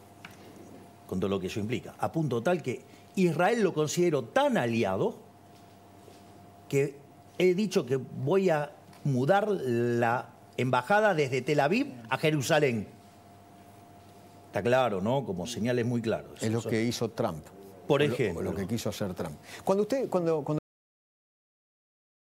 Con todo lo que eso implica. A punto tal que Israel lo considero tan aliado que he dicho que voy a mudar la embajada desde Tel Aviv a Jerusalén. Está claro, ¿no? Como señales muy claros. Es lo que hizo Trump. Por ejemplo. Lo, que quiso hacer Trump. Cuando, usted, cuando, cuando